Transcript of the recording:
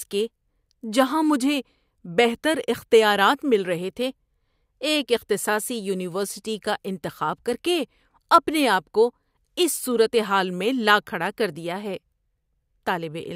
کے جہاں مجھے بہتر اختیارات مل رہے تھے، ایک اختصاصی یونیورسٹی کا انتخاب کر کے اپنے آپ کو اس صورت حال میں لا کھڑا کر دیا ہے۔ (طالب